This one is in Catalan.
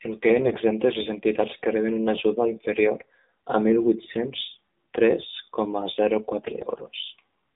En queden exemptes les entitats que reben una ajuda inferior a mil huit-cents tres coma zero quatre euros.